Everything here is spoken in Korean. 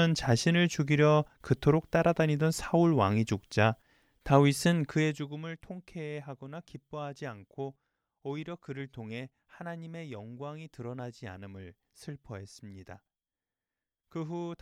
자신을 죽이려 그토록 따라다니던 사울 왕이 죽자 다윗은 그의 죽음을 통쾌해하거나 기뻐하지 않고 오히려 그를 통해 하나님의 영광이 드러나지 않음을 슬퍼했습니다. 그 후